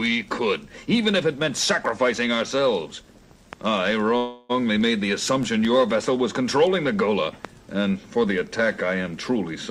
we could, even if it meant sacrificing ourselves. I wrongly made the assumption your vessel was controlling the Gola, and for the attack I am truly